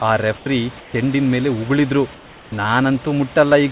ಆ ರೆಫ್ರಿ ಚೆಂಡಿನ್ಮೇಲೇ ಉಗುಳಿದ್ರು. ನಾನಂತೂ ಮುಟ್ಟಲ್ಲ